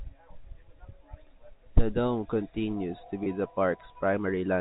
The Dome continues to be the park's primary